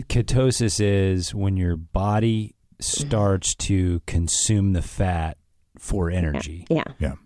ketosis is when your body mm-hmm. starts to consume the fat for energy. Yeah. Yeah.